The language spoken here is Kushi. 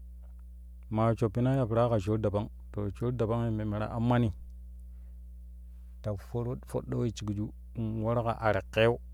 maa shoppina ya peraa ka shor dabang to shor dabangi memme ta ammani to feru foɗɗo we shikju in waru ka arkeu